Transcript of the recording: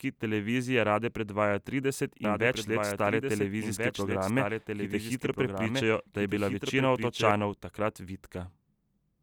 televizije rade predvajajo trideset in več let stare televizijske programe, ki te hitro prepričajo, da je bila večina Otočanov takrat vitka.